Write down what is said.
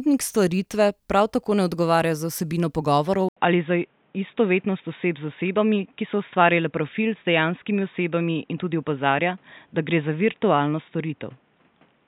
storitve prav tako ne odgovarja za vsebino pogovorov ali za istovetnost oseb z osebami, ki so ustvarile profil, z dejanskimi osebami in tudi opozarja, da gre za virtualno storitev.